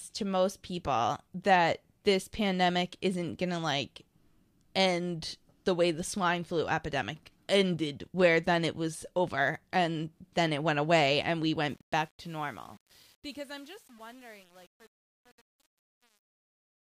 to most people that this pandemic isn't going to, like, end the way the swine flu epidemic ended, where then it was over and then it went away and we went back to normal. Because I'm just wondering, like, for, for the people that,